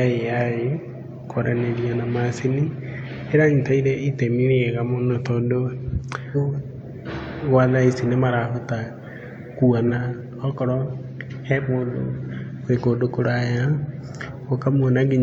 AI kwaranĩria na macini ĩranyita itemi rĩega mũno tondũ gwa thaa ici nĩ marahota kuonana. Okorwo he mũndũ wĩ kũndũ kũraya ũkamuona nginya